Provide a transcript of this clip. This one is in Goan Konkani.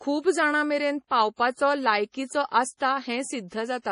खूब जाणां मेरेन पावपाचो लायकीचो आसता हें सिद्ध जाता.